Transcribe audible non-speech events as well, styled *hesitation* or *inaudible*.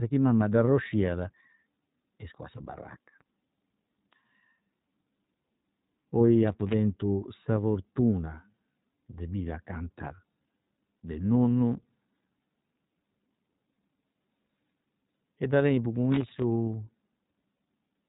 a chi mama dd'arrosciat e scuarrat sa barracca. *hesitation* poi apu tentu sa fortuna de bivi acanta de nonnu e de tenni cun issu